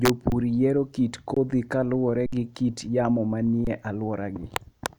jopur yiero kit kodhi kaluwore gi kit yamo manie alworagi.